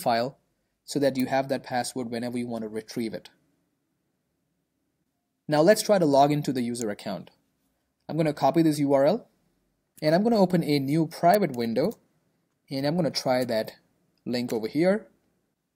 file so that you have that password whenever you want to retrieve it. Now let's try to log into the user account. I'm going to copy this URL and I'm going to open a new private window and I'm going to try that link over here